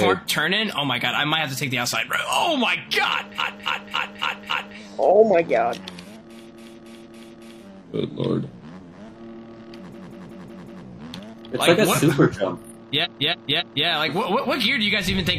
turn in, oh my god, I might have to take the outside road. Oh my god! Oh my god. Good lord. It's like, like a what, super jump. Yeah, like what, what, what, gear do you guys even think